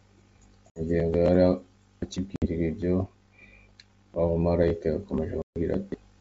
gihe ngo yari akibwira ibyo, wa mumarayika yakomeje amubwira ati :